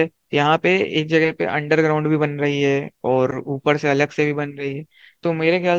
यहाँ पे एक जगह पे अंडरग्राउंड भी बन रही है और ऊपर से अलग से भी बन रही है तो मेरे ख्याल